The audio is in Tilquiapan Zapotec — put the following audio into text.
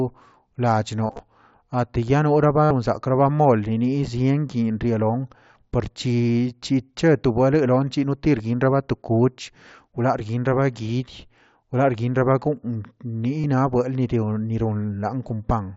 lachno, atiyano baronsakraba bonlinizə ninki ryalon parchich cheto buwareronch tirguiranbagato goch wranrin rabagyi, wrarin rabagonꞌ nina boalirion niron langon pan.